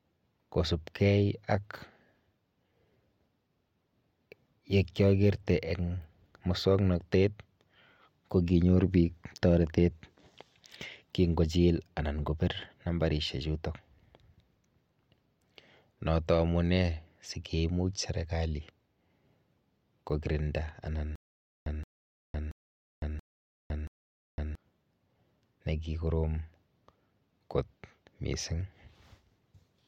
kosubkei ak yekyakerte eng musoknotet ko kinyor biik toretet kingochil anan kopir nambarishechutok. Noto amune si kiimuch serikali kokirinda anan nekikorom kot mising.